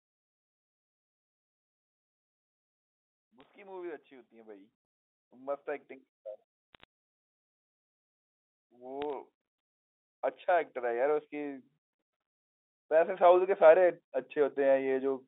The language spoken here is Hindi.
उसकी मूवीज अच्छी होती है भाई मस्त एक्टिंग वो अच्छा एक्टर है यार उसकी वैसे साउथ के सारे अच्छे होते हैं ये जो